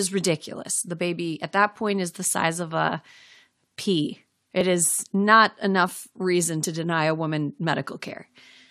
is ridiculous. The baby at that point is the size of a pea. It is not enough reason to deny a woman medical care.